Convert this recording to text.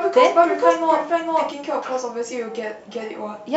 but because prefect not taking care of class obviously you will get get it what